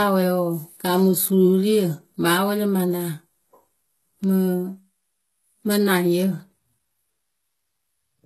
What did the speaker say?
wɛɛ wǝǝ pɨ kaamɨ suririyǝ mɨ awɩlɩmanaa mɨ mɨ naŋyǝ.